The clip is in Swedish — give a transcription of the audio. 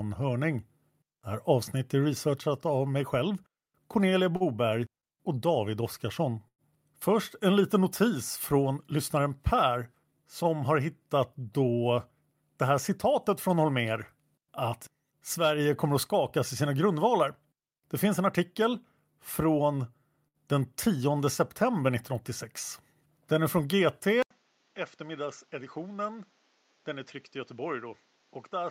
Hörning. Det här avsnittet är researchat av mig själv, Cornelia Boberg och David Oskarsson. Först en liten notis från lyssnaren Per som har hittat då det här citatet från Holmer att Sverige kommer att skakas i sina grundvalar. Det finns en artikel från den 10 september 1986. Den är från GT, eftermiddagseditionen. Den är tryckt i Göteborg då. Och där står det